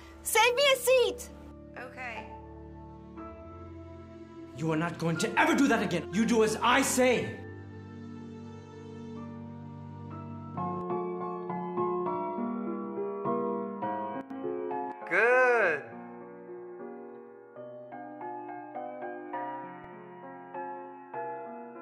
Save me a seat. Okay. You are not going to ever do that again. You do as I say.